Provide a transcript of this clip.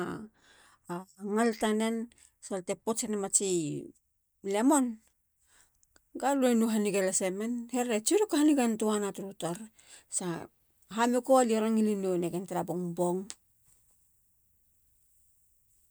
ngal nen. salute pots nema tsi lemon. galue no haniga lasemen. herene tsiruku hanigan toana turu tor. sa. a hamioko. lie ron ngilin nonegen tara bongbong.